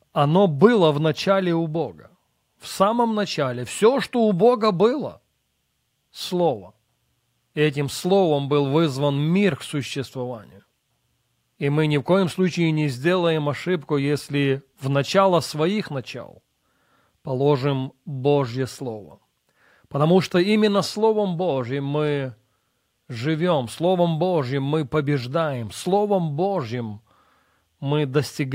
Оно было в начале у Бога. В самом начале все, что у Бога было, Слово. И этим Словом был вызван мир к существованию. И мы ни в коем случае не сделаем ошибку, если в начало своих начал положим Божье Слово. Потому что именно Словом Божьим мы живем, Словом Божьим мы побеждаем, Словом Божьим мы достигаем